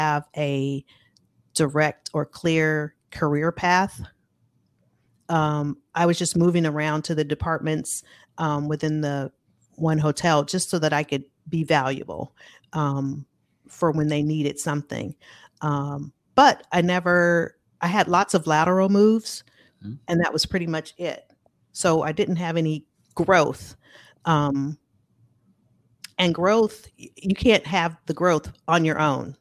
have a direct or clear career path. Um, I was just moving around to the departments um, within the one hotel just so that I could be valuable um, for when they needed something. Um, but I never, I had lots of lateral moves mm-hmm. and that was pretty much it. So I didn't have any growth. Um, and growth, you can't have the growth on your own.